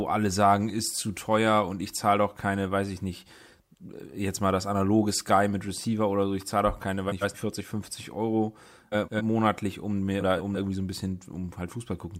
alle sagen, ist zu teuer und ich zahle doch keine, weiß ich nicht, äh, jetzt mal das analoge Sky mit Receiver oder so, ich zahle doch keine, weiß nicht, 40, 50 Euro äh, monatlich, um mir, um da irgendwie so ein bisschen, um halt Fußball gucken